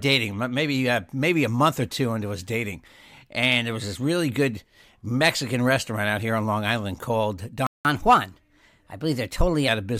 dating, maybe uh, maybe a month or two into us dating, and there was this really good Mexican restaurant out here on Long Island called Don Juan I believe they're totally out of